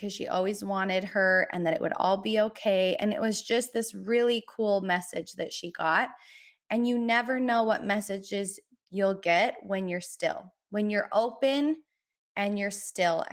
she always wanted her and that it would all be okay. And it was just this really cool message that she got. And you never know what messages you'll get when you're still, when you're open and you're still